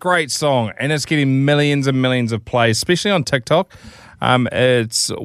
great song and it's getting millions and millions of plays, especially on TikTok. Um, it's